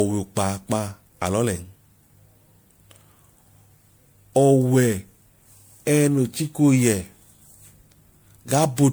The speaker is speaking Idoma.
ọwokpaakpaa alọọ lẹn ọọwẹ ẹnoo chiko yẹ gaa